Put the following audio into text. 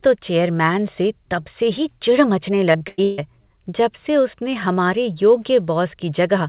तो चेयरमैन से तब से ही चिढ़ मचने लग गई है जब से उसने हमारे योग्य बॉस की जगह